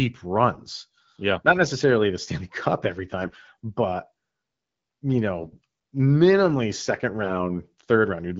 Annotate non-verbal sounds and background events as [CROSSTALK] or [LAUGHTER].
deep runs. Yeah. Not necessarily the Stanley [LAUGHS] Cup every time, but, you know, minimally second round, third round. You'd